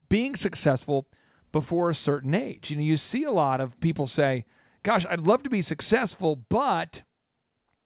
being successful before a certain age. You know, you see a lot of people say, "Gosh, I'd love to be successful, but